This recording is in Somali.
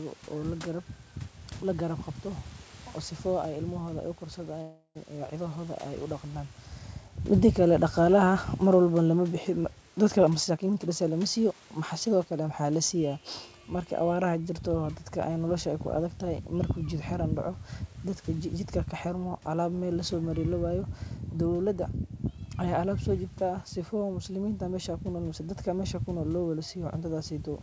oo laqarab qabto oo sifo oo ilmohoodha ay ukursadhan ay cidhodha ay udaqadaan. Midakale daqalaha mawrwalba lama bixiyo dadka masakiminta baas lamasiyo mxa sidha okale maxa lasiya marka awaraha jirto dadka ay noolasha ku adagtahay marka jid xiram daaco dadka jidka kaxirmo aalab meel lasoomari lawayo dawlaad aya alaab soo dibta sifo ay musliminta meesha kunola ama dadka mesha kunool lo wadsiyon cuntadhaas.